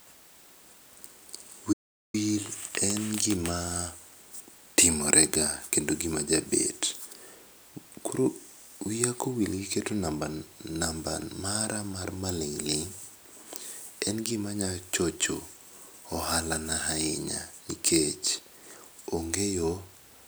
wil en gi ma timore ga kendo en gi ba jabet. koro wiya ka owil gi keto namba namba mara mar ma ling' ling', to en gi ma nya chocho ohala na ahinya nikech onge yo